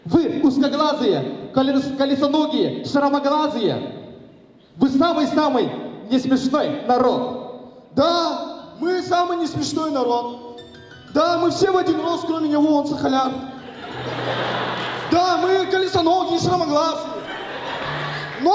Вы узкоглазые, колесоногие, шрамоглазые! Вы самый-самый не смешной народ! Да, мы самый не смешной народ! Да, мы все в один рост, кроме него, он сахалян! Да, мы колесоногие, шаромоглазые!